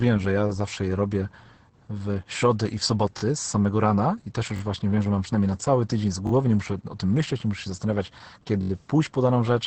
mówiłem, że ja zawsze je robię w środę i w soboty z samego rana i też już właśnie wiem, że mam przynajmniej na cały tydzień z głowy, nie muszę o tym myśleć, nie muszę się zastanawiać, kiedy pójść po daną rzecz.